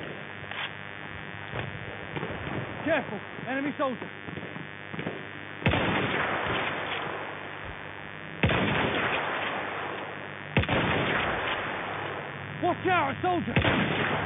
Careful, enemy soldier. Watch out, a soldier!